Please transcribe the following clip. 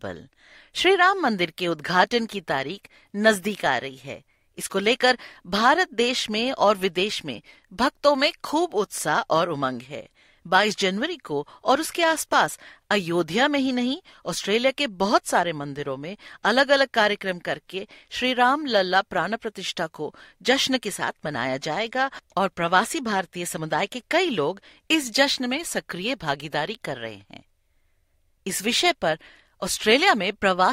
जब्बल श्री राम मंदिर के उद्घाटन की तारीख नजदीक आ रही है इसको लेकर भारत देश में और विदेश में भक्तों में खूब उत्साह और उमंग है 22 जनवरी को और उसके आसपास अयोध्या में ही नहीं ऑस्ट्रेलिया के बहुत सारे मंदिरों में अलग अलग कार्यक्रम करके श्री राम लल्ला प्राण प्रतिष्ठा को जश्न के साथ मनाया जाएगा और प्रवासी भारतीय समुदाय के कई लोग इस जश्न में सक्रिय भागीदारी कर रहे हैं इस विषय पर ऑस्ट्रेलिया में प्रवासी